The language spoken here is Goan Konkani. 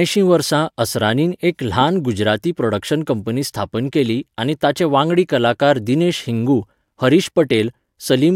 ब्यांयशी वर्सा असरानीन एक ल्हान गुजराती प्रॉडक्शन कंपनी स्थापन केली आनी ताचे वांगडी कलाकार दिनेश हिंगू, हरीश पटेल, सलीम